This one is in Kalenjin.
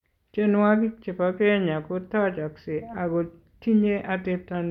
Tienwokik che bo kenya ko tochoksei ako tinyei atepto